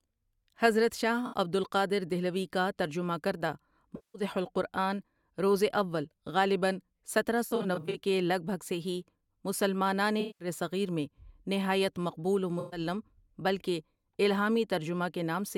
حضرت شاہ عبدالقادردہلوی کا ترجمہ کردہ موضح القرآن روز اول غالباً سترہ سونوے کے لگ بھگ سے ہی مسلمانان برصغیر میں نہایت مقبول و مسلّم بلکہ الہامی ترجمہ کے نام